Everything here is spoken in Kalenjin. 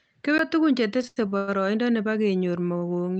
tukun che tesei poroindo nepo kenyor mokongiot